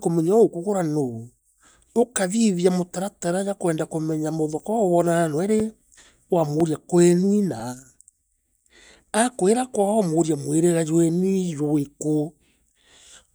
kumenyauu uukuguranuu. Ukathithia mutaratara jwakwenda kumenya muthakau ubwaona nanuerii. wamuuria kwenu inaa. Akuirakoo. wamuuria mwiriga jweni ijurikuu.